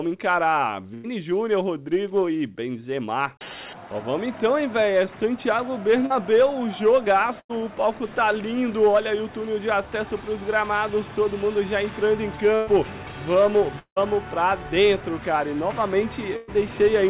encarar Vini Júnior, Rodrigo e Benzema. Ó, vamos então, hein, velho. É Santiago o jogaço. O palco tá lindo. Olha aí o túnel de acesso pros gramados. Todo mundo já entrando em campo. Vamos, vamos pra dentro, cara. E novamente eu deixei